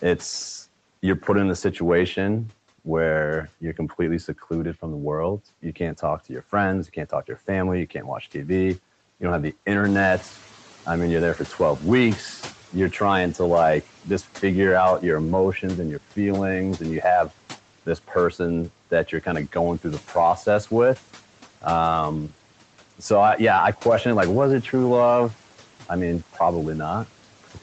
it's you're put in a situation where you're completely secluded from the world. You can't talk to your friends. You can't talk to your family. You can't watch TV. You don't have the internet. I mean, you're there for 12 weeks. You're trying to like just figure out your emotions and your feelings, and you have this person that you're kind of going through the process with um, so I, yeah, I questioned like, was it true love? I mean, probably not. Because if